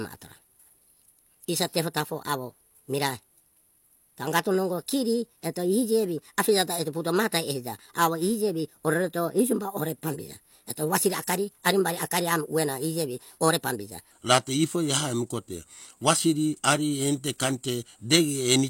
atora isa tefo tafo awo mira angato nongo tiri eto iji evi afije ta eto puto mahata eija awo iji evi ororota isimba ore pambiza eto wasiri akari arimbari akari amu uena iji evi kore pambiza rate ifoi ehami kote wasiri ari ente kante deige eni